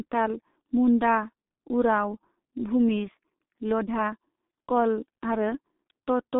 सान्थाल, मुन्डा, उराव, भुमिज, ल'धा, क'ल आरो टट'